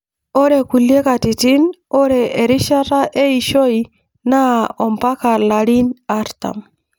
Ore nkulie katitin ,ore erishata eishoi naa ompaka larin artam.